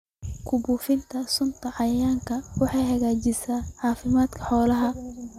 Ku buufinta sunta cayayaanka ah waxay hagaajisaa caafimaadka xoolaha.